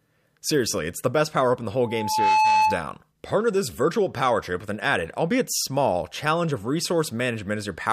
Seriously, it's the best power up in the whole game series, hands down. Partner this virtual power trip with an added, albeit small, challenge of resource management as your power